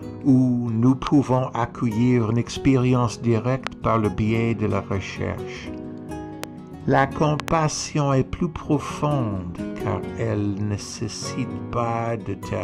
où nous pouvons accueillir une expérience directe par le biais de la recherche. La compassion est plus profonde car elle ne nécessite pas de